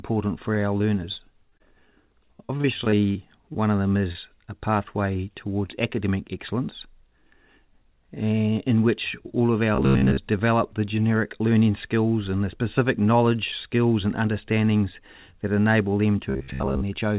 important for our learners. Obviously, one of them is a pathway towards academic excellence, eh, in which all of our learners develop the generic learning skills and the specific knowledge, skills, and understandings that enable them to excel in their chosen